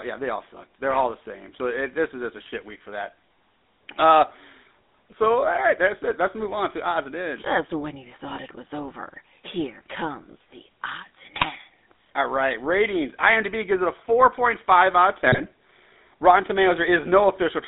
yeah, they all sucked. They're yeah. all the same. So it, this is just a shit week for that. Uh, so all right, that's it. Let's move on to odds and ends. Just when you thought it was over, here comes the odds and ends. All right, ratings. IMDb gives it a 4.5 out of 10. Rotten Tomatoes there is no official